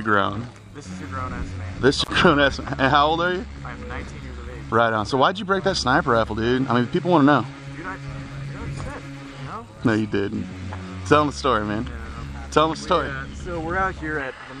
grown. This is your grown ass man. This is your grown ass man. how old are you? I'm 19 years of age. Right on. So why'd you break that sniper rifle, dude? I mean, people want to know. Dude, I, know, you No, you didn't. Tell them the story, man. Yeah, Tell them the story. We, uh, so we're out here at the